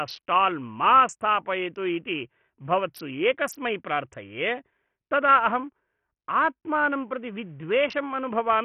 Stall मा स्थापयतु इति भवत्सु एकस्मै प्रार्थये, तदा अहम् आत्मानं प्रति विद्वेषम् अनुभवामि।